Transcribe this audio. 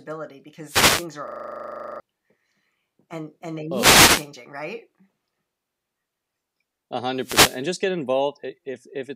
adaptability because things are and and they oh. need to be changing, right? A hundred percent, and just get involved. If if